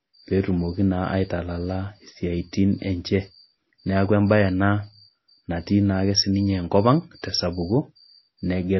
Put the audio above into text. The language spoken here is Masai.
petumoki naa aitalala isiaitin enche. Neeku ebae ena natii naa sininye enkop ang tesapuko, negira